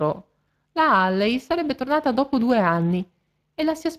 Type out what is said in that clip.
La Halley sarebbe tornata dopo due anni e la si